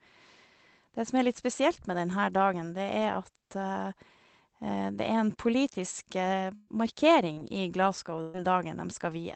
Det som er litt spesielt med den her dagen, det er at det er en politisk markering i Glasgow den dagen dem skal vies.